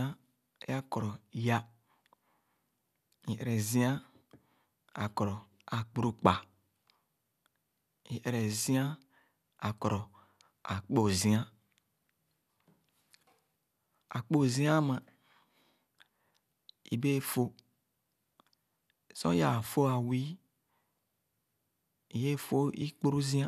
ẽ akɔrɔ yã. I-ẽrẽ zia akɔrɔ akpurukpã. I-ẽrẽ zia akɔrɔ akpozia. Akpozia ãmã, ibẽẽ fóh sor i-aa foh wii, i-ẽẽ foh ikpuru-zia,